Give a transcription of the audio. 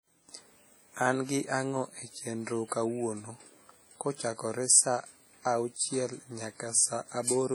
an gi ango' e chenro kawuono kochakore saa saa auchiel nyaka saa aboro